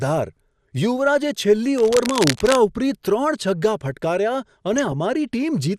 યુવરાજે છેલ્લી ઓવરમાં ઉપરાઉપરી ત્રણ છગ્ગા ફટકાર્યા અને અમારી ટીમ જીતી